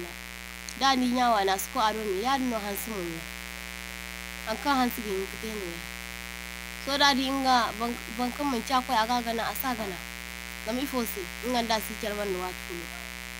Da di nya wani asikway a’do yadinno hansi mo hankan hansi gahinkatey noya so dadi inga barkam manchi akwai a’sa gana zama ifosey, inganda see charbanda watukulu